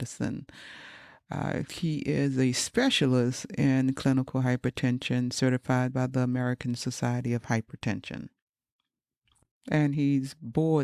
Medicine. Uh, he is a specialist in clinical hypertension certified by the American Society of Hypertension and he's board